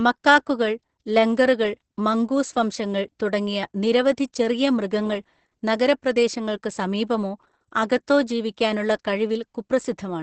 മക്കാക്കുകൾ, ലംഗറുകൾ, മംഗൂസ് വംശങ്ങൾ തുടങ്ങിയ നിരവധി ചെറിയ മൃഗങ്ങൾ നഗരപ്രദേശങ്ങൾക്ക് സമീപമോ അകത്തോ ജീവിക്കാനുള്ള കഴിവിൽ കുപ്രസിദ്ധമാണ്.